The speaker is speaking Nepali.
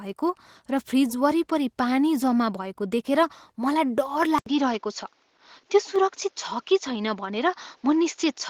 भएको र फ्रिज वरिपरि पानी जम्मा भएको देखेर मलाई डर लागिहेको छ, त्यो सुरक्षित छ कि छैन भनेर म निश्चित